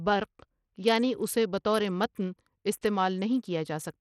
برق یعنی اُسے بطورِ متن استعمال نہیں کیا جاسکتا